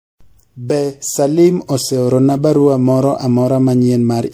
be Salim oseorona barua moro amora manyien mar